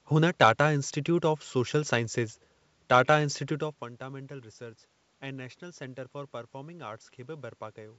हुन Tata Institute of Social Sciences, Tata Institute of Fundamental Research ऐं National Centre for Performing Arts खे बि बरिपा कयो।